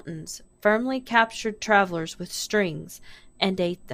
mountains, firmly captured travelers with strings, and ate